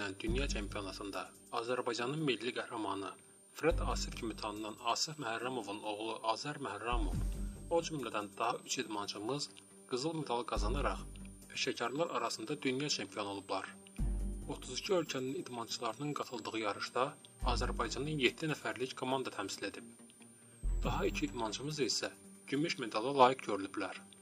dünya çempionatında Azərbaycanın milli qəhrəmanı Fred Asif kimi tanınan Asif Məhərrəmovun oğlu Azər Məhərrəmov, o cümlədən daha 3 idmançımız qızıl medalı qazanaraq peşəkarlar arasında dünya çempionu olublar. 32 ölkənin idmançılarının qatıldığı yarışda Azərbaycanın 7 nəfərlik komanda təmsil edib. Daha 2 idmançımız isə gümüş medala layiq görülüblər.